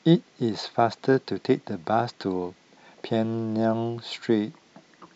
it is faster to take the bus to Peng Nguan Street